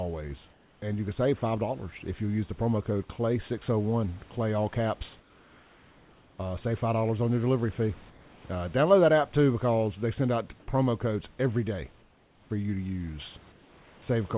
always. And you can save $5 if you use the promo code CLAY601, CLAY all caps. Uh, save $5 on your delivery fee. Uh, download that app too because they send out promo codes every day for you to use. Save a couple